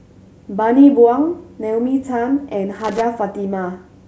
Bani Buang Naomi Tan and Hajjah Fatimah